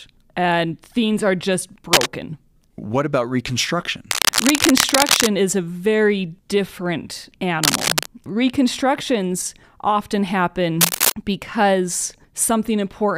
and things are just broken. What about reconstruction? Reconstruction is a very different animal. Reconstructions often happen because something important